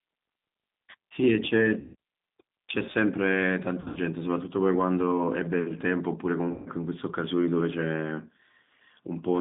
Sì, e c'è c'è sempre tanta gente, soprattutto poi quando è bel tempo, oppure comunque ecco, in queste occasioni dove c'è un